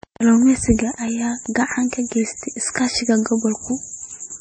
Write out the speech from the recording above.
Kalluumeysiga ayaa gacan ka geysta iskaashiga gobolka.